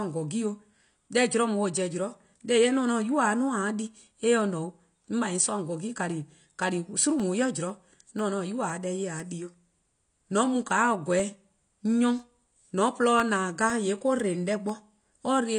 :on :korn gen 'o, deh mor-: 'dekorn: 'an-a'a: 'nynuu: :a 'hye-a 'duo' :a 'ye-a di eh se :ne 'o, 'on :baa nyorsoa :on 'korn 'gen kani: :gweh 'i :daa 'i zean' 'mor-: 'dekorn: 'an-a'a: 'nynuu: :a 'ye deh 'ye :a 'ye di 'o. :mor :an mu 'o pobo-' nyor :on se-a :porluh-dih :na-dih :glaa'e' :yee' :or-: 'dbo-eh